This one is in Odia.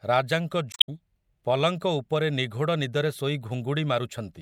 ରାଜାଙ୍କ ପଲଙ୍କ ଉପରେ ନିଘୋଡ଼ ନିଦରେ ଶୋଇ ଘୁଙ୍ଗୁଡ଼ି ମାରୁଛନ୍ତି ।